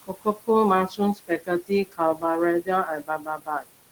Korokke Mushroom Spaghetti Carbonara and Bibimbap